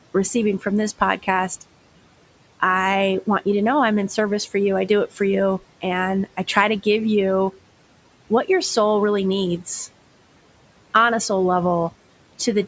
receiving from this podcast, I want you to know I'm in service for you. I do it for you. And I try to give you what your soul really needs on a soul level to the